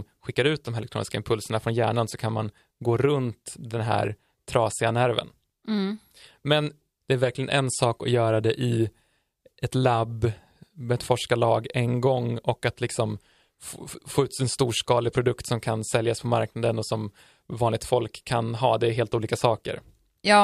skickar ut de här elektroniska impulserna från hjärnan så kan man gå runt den här trasiga nerven. Mm. Men det är verkligen en sak att göra det i ett labb med ett forskarlag en gång och att liksom få ut en storskalig produkt som kan säljas på marknaden och som vanligt folk kan ha. Det är helt olika saker. Ja,